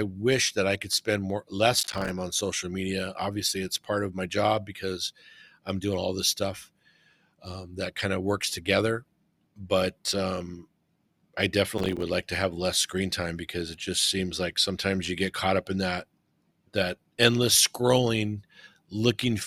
wish that I could spend more less time on social media. Obviously, it's part of my job because I'm doing all this stuff um, that kind of works together. But um, I definitely would like to have less screen time because it just seems like sometimes you get caught up in that that endless scrolling, looking